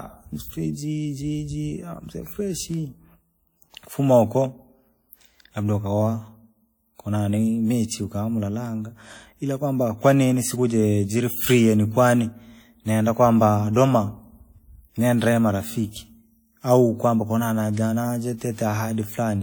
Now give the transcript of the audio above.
mfriji jii aha mzee. Kufuma huko, labda ukaoa, konani michi ukamlalanga, ila kwamba kwanini sikujii jiri yaani kwani, nenda kwamba doma, nendre marafiki. au kwamba konanajanajitite ahadi flani.